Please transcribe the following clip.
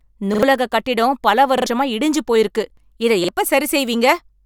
நூலக கட்டிடம் பல வருசமா இடிஞ்சு போயிருக்கு. இத எப்ப சரி செய்வீங்க.